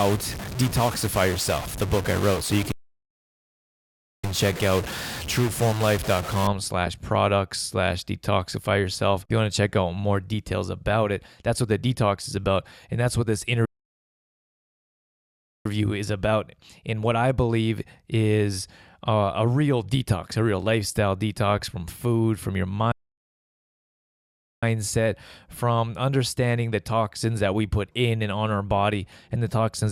Detoxify Yourself, the book I wrote. So you can check out trueformlife.com slash products slash detoxify yourself. If you want to check out more details about it, that's what the detox is about. And that's what this interview is about. And what I believe is uh, a real detox, a real lifestyle detox from food, from your mindset, from understanding the toxins that we put in and on our body and the toxins